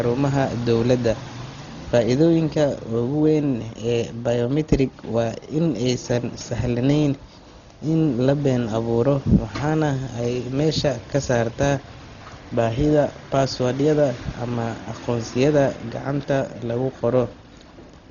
xarumaha dowladda. Faa’iidooyinka ugu weyn ee biometric waa in aysan sahlanayn in la been abuuro, waxaana ay meesha ka saartaa baahida password-yada ama aqoonsiyada gacanta lagu qoro.